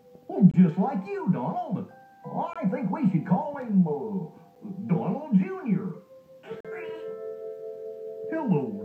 Well, just like you, Donald. I think we should call him uh, Donald Jr. Hello,